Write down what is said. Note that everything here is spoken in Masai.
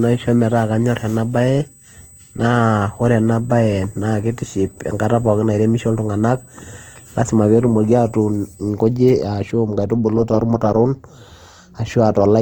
naisho metaa kanyor ena baye naa ore ena baye naake itiship enkata pookin nairemisho iltung'anak lazima peetumoki aatun nkujit ashu nkaitubulu tormutaron ashu aa too